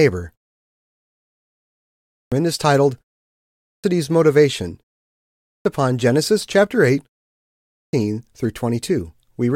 neighbor. sermon is titled Generosity's Motivation upon Genesis chapter 8, 15 through 22. We